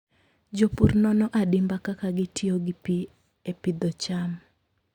Jopur nono adimba kaka gitiyo gi pi e pidho cham.